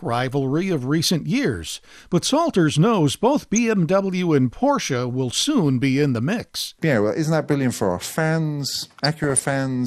rivalry of recent years, but Salters knows both BMW and Porsche will soon be in the mix. Yeah, well, isn't that brilliant for our fans, Acura fans,